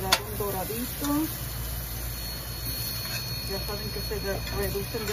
quedaron doraditos. Ya saben que se reducen de